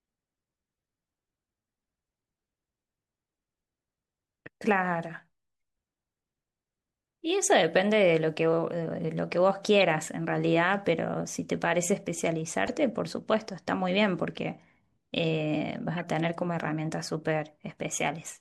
claro. Y eso depende de lo que, vo- de lo que vos quieras en realidad, pero si te parece especializarte, por supuesto, está muy bien porque eh, vas a tener como herramientas súper especiales,